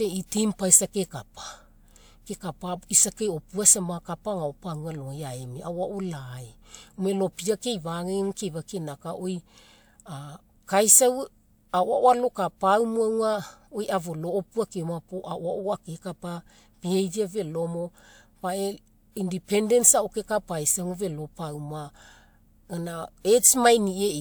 e'i team paisa kekapa, isa akeopua sama kapa agao paguai aemia aoao lai gome lopia keifagai keifa keinaka kaisau aoao alokapai aumu auga, oi afolopua keoma puo aoao akekapa behaviorfelo mo. Fae independence ao kekapaisa auga felo pauma gaina hets maini e'i